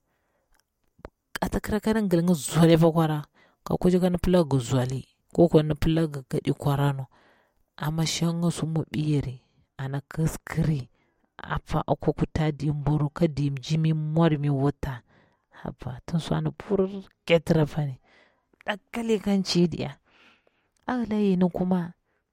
ata kira kan gilnga zole pa kwara ka kuci kan pila gi zoli, koko kan pillagi gaɗi kwaranwa ama shang mwabi yare ana kiskiri apa akwa kuta ndir mburu ka dim mjiri mi mori mi wuta haba tinswa na birge tira pani ɗakkali kan cin diya, ayila yini kuma